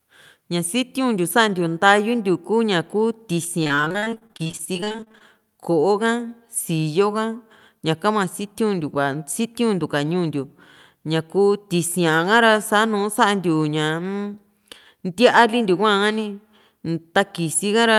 ña sitiuntiu santiou ntayuntiu kuña kuu tisíaa ha kisi ka ko´o ka síyoo ka ñaka hua sitiuntiu ka sitiuntiu ka ñuu ntiu ñaku tisíaa ka´ra sa´nu santiu ñaa-m ntíaa lintiu hua ni ta kisi ka´ra